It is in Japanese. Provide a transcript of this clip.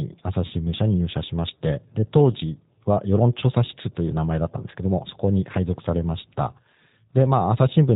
に朝日新聞社に入社しまして、で、当時は世論調査室という名前だったんですけども、そこに配属されました。で、まあ、朝日新聞